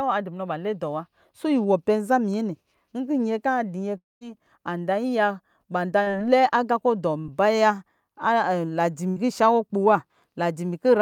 shawɔ adumu nɔ banlɛ dɔɔ wa wɔ pɛn za muyɛ nɛ, nkɔ yɛnkɔ anzalɛ aqa kɔ dɔ lajimi kɔ sho wɔ akpo wa lijimi kɔ nyra